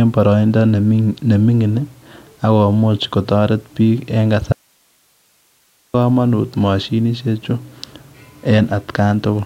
baraindaa ne mingiin ii akomuuch kotaret biik en kasarta kamanut mashinisheek chuu en kaan tugul.